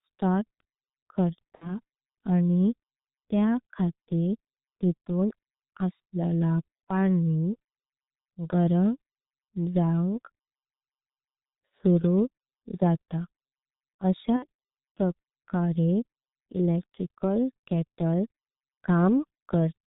स्टार्ट कर्ता आनी त्या खातर तेतून असलला पाणी गरम। जावपाक सुरु जातं अश्या प्रकारे इलेक्ट्रिकल केतली काम कर्ता।